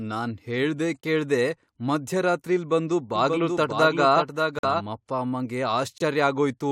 ನಾನ್ ಹೇಳ್ದೆ ಕೇಳ್ದೆ ಮಧ್ಯರಾತ್ರಿಲ್ ಬಂದು ಬಾಗ್ಲು ತಟ್ದಾಗ ನಮ್ಮಪ್ಪ ಅಮ್ಮಂಗೆ ಆಶ್ಚರ್ಯ ಆಗೋಯ್ತು.